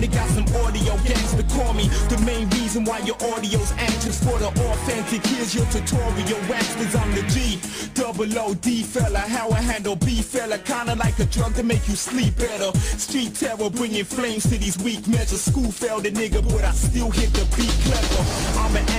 they got some audio gangs to call me The main reason why your audio's anxious For the authentic Here's your tutorial wax Cause I'm the G Double O D fella How I handle B fella Kinda like a drug to make you sleep better Street terror bringing flames to these weak measures School failed a nigga but I still hit the beat clever I'm an